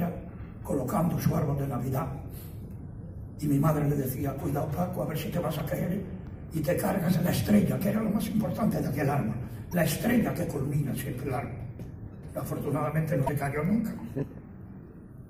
colocando su árbol de Navidad. Y mi madre le decía, cuidado Paco, a ver si te vas a caer ¿eh? y te cargas la estrella, que era lo más importante de aquel árbol, la estrella que culmina siempre el árbol. Afortunadamente no se cayó nunca.